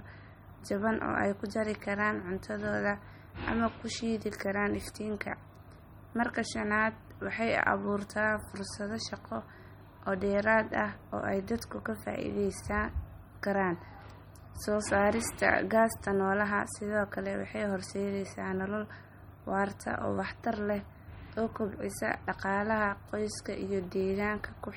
shidan aay kujari karan cuntadoda ama kushidi karan iftinka, marka shanad waxay aburta fusado shaqo derad ah oo aay dadku kafaideysan karan sosarista gastaa nolaha sidiokale waxay horsedeysa nolol warta oo waxtar leh oo kobcisa daqalaha qoyska iyo deganka.